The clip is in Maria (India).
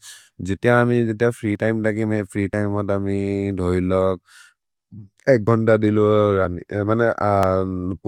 जितिअ अमि जितिअ फ्री तिमे द केमे, फ्री तिमे मत् अमि धोय् लोग् एक् गुन्द दिलो, मन